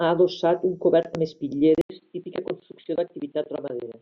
ha adossat un cobert amb espitlleres, típica construcció d'activitat ramadera.